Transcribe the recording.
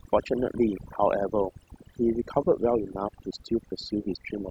fortunately however he recovered well enough to still pursue his dream of